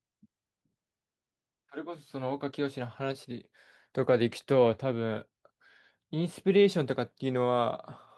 それこそその岡清の話とかでいくと、多分、インスピレーションとかっていうのは、